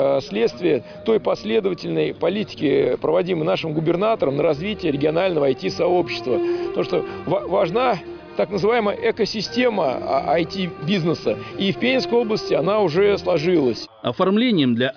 э, следствие той последовательной политики, проводимой нашим губернатором на развитие регионального IT-сообщества. Потому что важна так называемая экосистема IT-бизнеса. А, И в Пензенской области она уже сложилась. Оформлением для